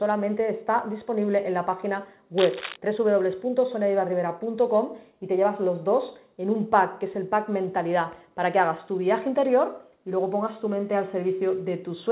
solamente está disponible en la página web www.soneibarrivera.com y te llevas los dos en un pack, que es el pack mentalidad, para que hagas tu viaje interior y luego pongas tu mente al servicio de tus